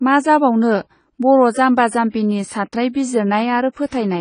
मा जाबावनो बर' जामबा जामबिनि सात्राय बिजिरनाय आरो फोथायनाय.